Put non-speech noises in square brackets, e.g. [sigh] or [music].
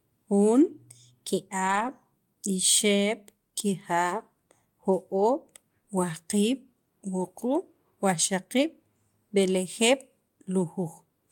[noise] juun, ki'ab', ixeb', kijab', jo'oob', wajqiib', wuquub', wajxaqiib', b'elejeeb', lujuuj [noise]